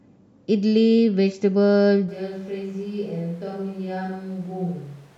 Idili Vegetable Jalfrezi and Tom Yam Goong